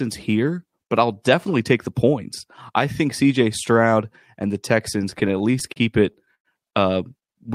here, but I'll definitely take the points. I think CJ Stroud and the Texans can at least keep it uh,